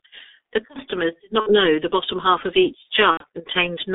The customers did not know the bottom half of each jar contained